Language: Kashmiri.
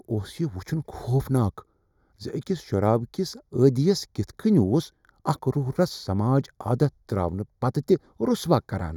اوس یہ وٗچھن خوفناک ز أکس شرابہ كِس عادِیس كِتھہٕ كٕنہِ اوس اكھ روح رُس سماج عادت تراونہٕ پتہٕ تہِ رٗسوا كران